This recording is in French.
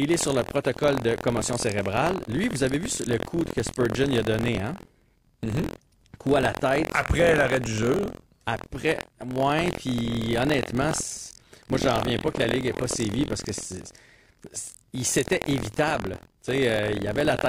il est sur le protocole de commotion cérébrale. Lui, vous avez vu le coup que Spurgeon y a donné, hein? Mm-hmm. Coup à la tête. Après l'arrêt du jeu. Après, moi, puis honnêtement, moi, j'en reviens pas que la Ligue n'ait pas sévi parce que c'était évitable. Tu sais, il y avait la